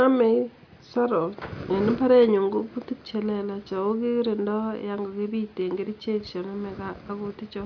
chenome saroch en mbarenyu ko kuutik che lelach ako kikirindoi yon kakipiten kerichek chenomekei ak kuutichotet.